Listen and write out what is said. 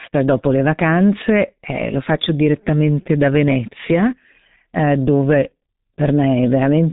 dopo le vacanze. Eh, lo faccio direttamente da Venezia, eh, dove per me è veramente